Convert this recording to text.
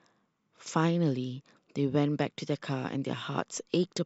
finally they went back to their car and their hearts ached